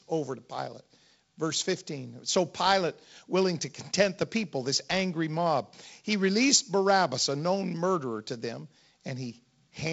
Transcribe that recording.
over to Pilate. Verse 15. So Pilate, willing to content the people, this angry mob, he released Barabbas, a known murderer, to them, and he